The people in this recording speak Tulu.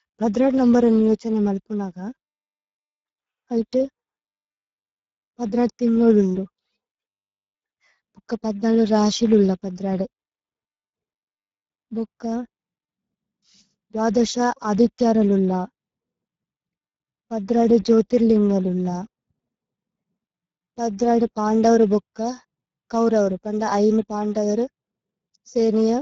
പദ്രാദ് നമ്ബര നിജു ഛനേ മല്പുനഗ, ഐതേ പദ്രാദ് തിന്ഗോദുന്ദു। ഭുക്ക പദ്നലു രശി ലുല പദ്രാദു। ഭുക്ക ദുഅദശ അദിത്യരലു ലുല। പദ്രാദ് ജ്യോതിര്ലിന്ഗലു ലുല। പദ്രാദ് പന്ദവരു ബുക്ക കൌരവരു പന്ദ അയിനു പന്ദവരു। സേനേയ